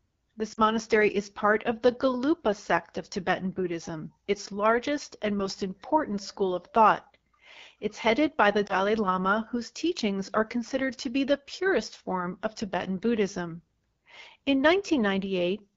This monastery is part of the Gelugpa sect of Tibetan Buddhism, its largest and most important school of thought. It's headed by the Dalai Lama, whose teachings are considered to be the purest form of Tibetan Buddhism. In 1998,